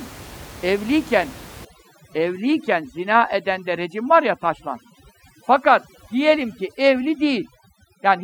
evliyken evliyken zina edende rejim var ya taşlan. Fakat diyelim ki evli değil. Yani